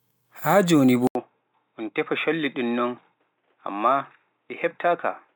Haa jooni boo un tefa colli ɗin non, ammaa ɗi heɓtaaka.